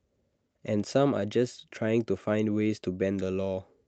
and some are just trying to find ways to bend the law